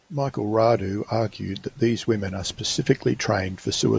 Michael Radu argued that these women are specifically trained for suicide